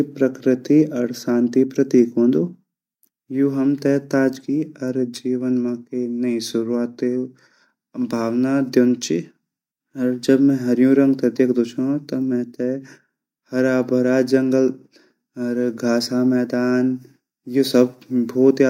प्रकृति अर शांति प्रतीक वोंदु यु हमते ताज़गी अर जीवन मा नयी सुरवाते भावना दयोन्दू ची अर जब मैं हरयु रंग ते देख्दु छों तब मेते हरा-भरा जंगल अर घासा मैदान यु सब भोत